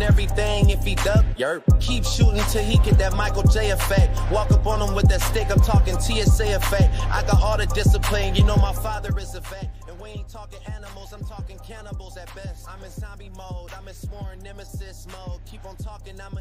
everything if he duck? Yerp. Keep shooting till he get that Michael J effect. Walk up on him with that stick, I'm talking TSA effect. I got all the discipline, you know my father is a vet. And we ain't talking animals, I'm talking cannibals at best. I'm in zombie mode, I'm in sworn nemesis mode. Keep on talking, I'ma